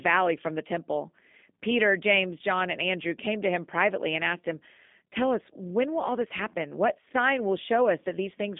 valley from the temple. Peter, James, John, and Andrew came to him privately and asked him, Tell us, when will all this happen? What sign will show us that these things